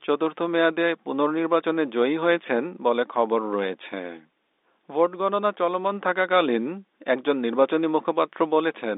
চতুর্থ মেয়াদে পুনর্নির্বাচনে জয়ী হয়েছেন বলে খবর রয়েছে ভোট গণনা চলমান থাকাকালীন একজন নির্বাচনী মুখপাত্র বলেছেন